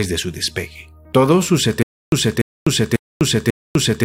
de su despegue. Todos sus 70